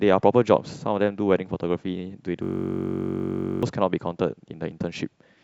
they are proper jobs some of them do wedding photography they do those cannot be counted in the internship